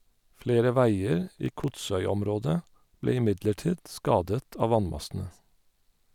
Flere veier i Kotsøyområdet ble imidlertid skadet av vannmassene.